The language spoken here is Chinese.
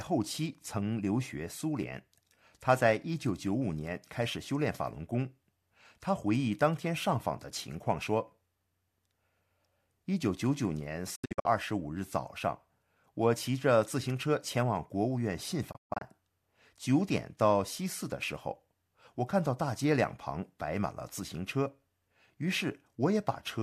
后期曾留学苏联，他在一九九五年开始修炼法轮功。他回忆当天上访的情况说：“一九九九年四月二十五日早上，我骑着自行车前往国务院信访办，九点到西四的时候。”我看到大街两旁摆满了自行车，于是我也把车